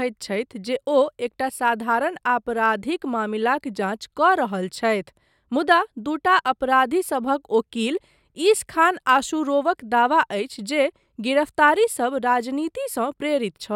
कहैत छथि जे ओ एकटा साधारण आपराधिक मामिलाक जाँच कऽ रहल छथि मुदा दूटा अपराधीसभक ओकील इसखान आशुरोवक दावा अछि जे गिरफ्तारीसब राजनीतिसँ प्रेरित